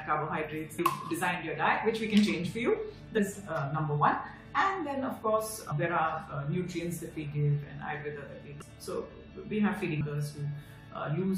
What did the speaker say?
carbohydrates, you've designed your diet, which we can change for you. That is uh, number one. And then, of course, um, there are uh, nutrients that we give and Ayurveda that we So, we have feeding mothers who uh, lose